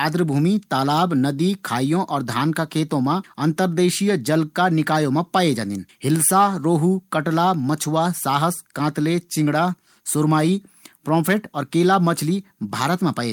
आर्द्र भूमि, तालाब, नदी, खाइयों और धान का खेतों मा अंतरदेशीय जल का निकायों मा पाए जांदिन। हिलसा, रोहू, कटला, मछुआ, साहस, कातले, चिंगड़ा, सुरमाइ, प्रोम्फेट और केंला मछली भारत मा पाए